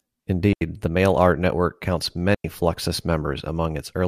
Indeed, the mail art network counts many Fluxus members among its